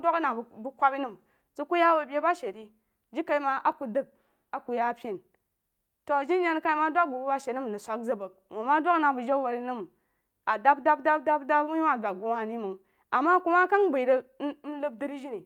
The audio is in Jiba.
dəg na bəg bu bukuī zəg ku ya bo beī ba she rí jirikaiməng dəg a ku ya puni to janajana kai ma dəg bəg bu ba she nəm nəg sək zəg bəg wuu ma dəg na bəg jiwari nəm a dab dab dab dab wain wah dəg bəg wah re məng ama ku ma kəng bai ríg mnab drí jeni